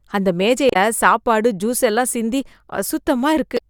அந்த மேஜைல சாப்பாடு, ஜூஸ் எல்லாம் சிந்தி அசுத்தமாயிருக்கு...